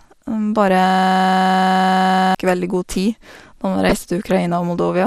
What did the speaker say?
Bare bruke veldig god tid når man reiser til Ukraina og Moldovia.